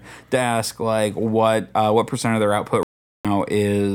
to ask like what uh, what percent of their output now is